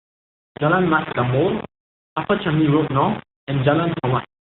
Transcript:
Jalan Mat Jambol Upper Changi Road North and Jalan Hormat